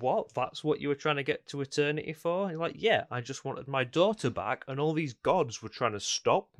what? That's what you were trying to get to eternity for? And like, yeah, I just wanted my daughter back, and all these gods were trying to stop